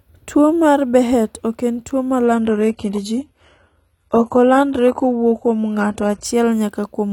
Tuo mar Behet ok en tuo malandore e kind jii, ok olandre kowuok kuom ng'ato achiel nyaka kuom